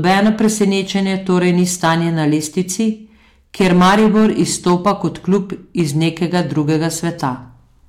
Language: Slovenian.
Nobeno presenečenje torej ni stanje na lestvici, kjer Maribor izstopa kot klub iz nekega drugega sveta.